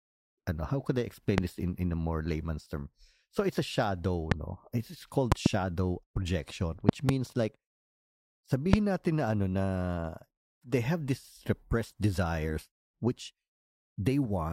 Ano, how could I explain this in, in a more layman's term? So it's a shadow, no? It's called shadow projection, which means like, sabihin natin na ano na, they have this repressed desires which they want